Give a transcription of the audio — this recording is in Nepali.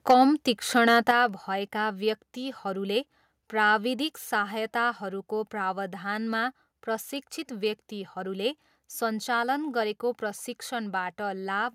कम तीक्ष्णता भएका व्यक्तिहरूले प्राविधिक सहायताहरूको प्रावधानमा प्रशिक्षित व्यक्तिहरूले सञ्चालन गरेको प्रशिक्षणबाट लाभ